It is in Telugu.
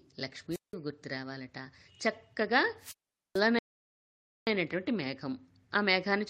లక్ష్మీదేవి గుర్తు రావాలట చక్కగా నల్లనైనటువంటి మేఘం ఆ మేఘాన్ని